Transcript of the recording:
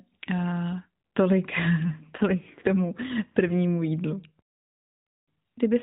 uh, tolik, tolik k tomu prvnímu jídlu. Kdybyste